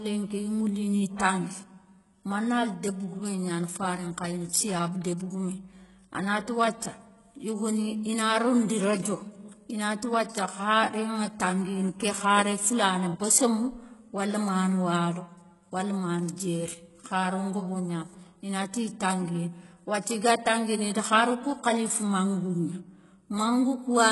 lenki iwa moula i ni tangui, manal débégoume gnani faré nkhayini tuabou débégoumé, a nati wathia yogoni i na rondi radio i na ti, wathia khareŋa tanguini ké kharé foulani, bossoŋou wala manouwaro, wala manou diéry kharo ngabo gnani inatiy tanguini. Wathi i ga tanguini i da kharou kou, khalifi mangou gna, mangou kou